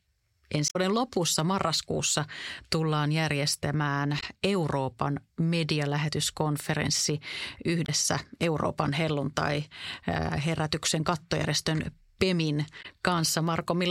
ensi vuoden lopussa marraskuussa tullaan järjestämään Euroopan medialähetyskonferenssi yhdessä Euroopan tai herätyksen kattojärjestön PEMin kanssa. Marko,